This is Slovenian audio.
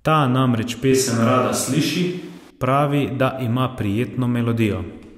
Ta namreč pesem rada sliši, pravi, da ima prijetno melodijo.